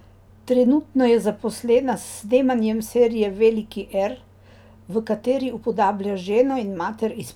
Trenutno je zaposlena s snemanjem serije Veliki R, v kateri upodablja ženo in mater iz